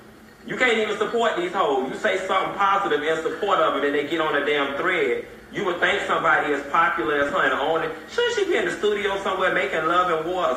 You can't even support these hoes. You say something positive in support of it, and they get on a damn thread. You would think somebody as popular as her and on Shouldn't she be in the studio somewhere making love and war or